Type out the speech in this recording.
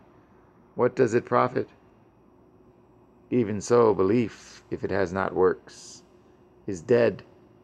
What does it profit? Even so, belief, if it has not works, is dead,